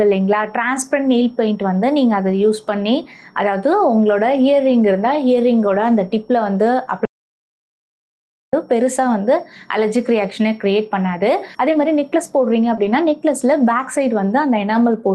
இல்லைங்களா transparent nail paint வந்து நீங்கள் அதை யூஸ் பண்ணி அதாவது உங்களோட இயரிங் இருந்தால் இயரிங்கோட அந்த டிப்பில் வந்து அப்ளை வந்து பெருசாக வந்து அலர்ஜிக் ரியாக்ஷனை க்ரியேட் பண்ணாது அதே மாதிரி நெக்லஸ் போடுறீங்க அப்படின்னா நெக்லஸில் பேக் சைடு வந்து வந்து அந்த எனாமல்